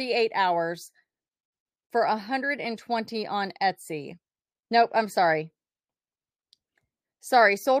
48 hours for 120 on Etsy. Nope, I'm sorry. Sorry, sold